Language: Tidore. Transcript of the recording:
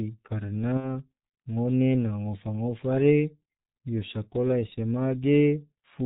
karana ngone na ngofa-ngofa re, yo sakola sma